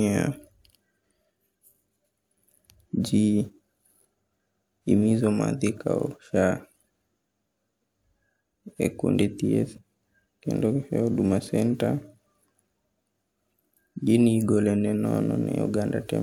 ji biro mana dhikawo SHA e kuonde thieth kendo gikawe Huduma Centre gini igole nono ne oganda tee